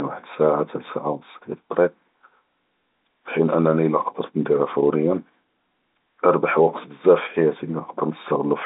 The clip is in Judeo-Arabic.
וחד אלסאעה חתה סאעה ו נוס דיאל אלט’ריק, פי חין אנהני לא קדרת נדירהא פוריא, כנרבח לוקת בזאף פי חיאתי לי נקדר נסתע’לו פי